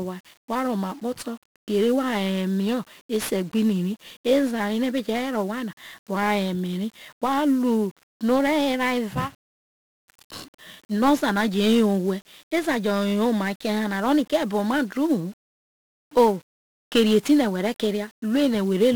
owha wha ro oma kpoto kere wayo eme ese gbe ini rai eza no ebe je reho o wai yo eme ria wha ru oware no ore were eva no eza jo you ma kehe na ore ne ko ebomadu hu kera etene who ve kera ru ene who ve